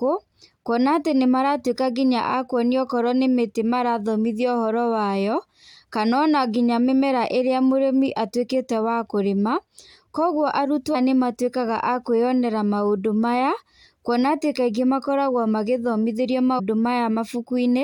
kũona atĩ nĩmaratwĩka akũonio okorwo nĩ mĩtĩ marathomithio ũhoro wayo kana ona nginya mĩmera ĩrĩa mũrĩmĩa atwĩkĩte wakũrĩma kũogũo arũtwo aya nĩmatwĩkaga a kwĩyonera maũndũ maya kũona atĩ kaĩngĩ makoragwo magĩthomĩthĩrio maũndũ maya mabũkũ inĩ